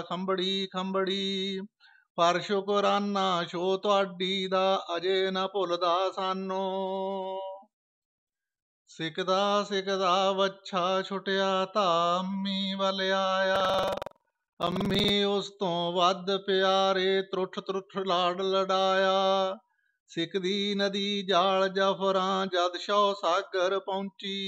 ਖੰਬੜੀ ਖੰਬੜੀ ਪਰ ਸ਼ੁਕਰਾਨਾ ਸ਼ੋ ਤੁਹਾਡੀ ਦਾ ਅਜੇ ਨਾ ਭੁੱਲਦਾ ਸਾਨੂੰ ਸਿਕਦਾ ਸਿਕਦਾ ਵੱਛਾ ਛੁਟਿਆ ਧਾਮੀ ਵੱਲ ਆਇਆ ਅੰਮੀ ਉਸ ਤੋਂ ਵੱਧ ਪਿਆਰੇ ਤਰੁੱਠ ਤਰੁੱਠ ਲਾੜ ਲੜਾਇਆ ਸਿੱਕਦੀ ਨਦੀ ਜਾਲ ਜਫਰਾਂ ਜਦ ਸ਼ੌ ਸਾਗਰ ਪਹੁੰਚੀ